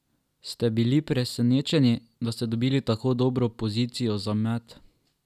Ste bili presenečeni, da ste dobili tako dobro pozicijo za met?